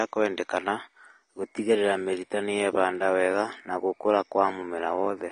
kwendekana gutigĩrĩra mĩrita niyehanda wega na gũkũra gwa mũmera wothe